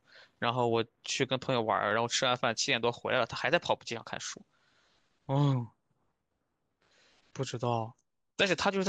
然后我去跟朋友玩儿，然后吃完饭七点多回来了，他还在跑步机上看书。嗯，不知道，但是他就是在